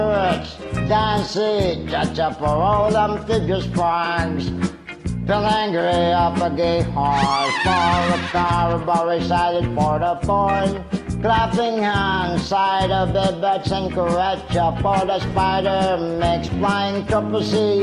the roots. it, cha-cha for all amphibious primes. Feel angry up a gay horse for a car, but recited for the porn. Clapping hands, side of the bats and coracha for the spider makes flying tropesy.